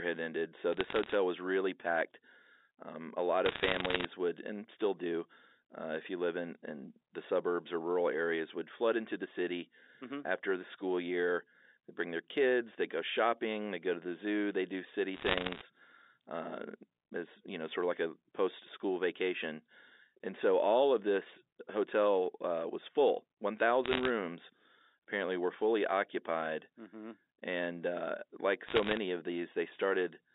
had ended, so this hotel was really packed. Um, a lot of families would and still do. Uh, if you live in, in the suburbs or rural areas, would flood into the city mm-hmm. after the school year. They bring their kids, they go shopping, they go to the zoo, they do city things. Uh, as you know, sort of like a post school vacation. And so all of this hotel uh, was full. 1,000 rooms apparently were fully occupied. Mm-hmm. And uh, like so many of these, they started